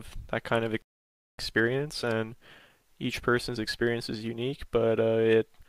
that kind of experience, and each person's experience is unique, but uh, it